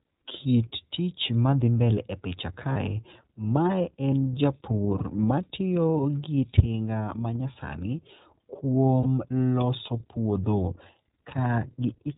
Kit tich madhi mbele epicha kae mae en japur matiyo gi tinga manyasani kuom loso puodho ka